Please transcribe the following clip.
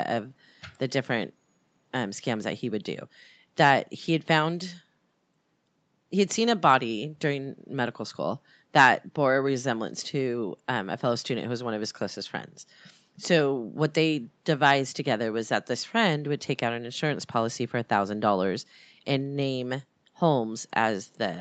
of the different um, scams that he would do. That he had found, he had seen a body during medical school that bore a resemblance to um, a fellow student who was one of his closest friends. So what they devised together was that this friend would take out an insurance policy for a thousand dollars and name Holmes as the